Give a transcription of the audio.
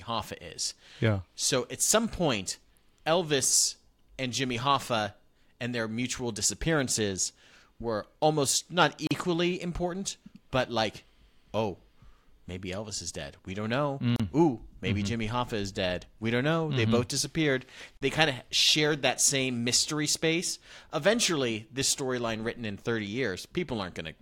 Hoffa is. Yeah. So at some point, Elvis and Jimmy Hoffa and their mutual disappearances were almost not equally important, but like, oh, maybe Elvis is dead. We don't know. Mm. Ooh, maybe mm-hmm. Jimmy Hoffa is dead. We don't know. Mm-hmm. They both disappeared. They kind of shared that same mystery space. Eventually, this storyline written in 30 years, people aren't going to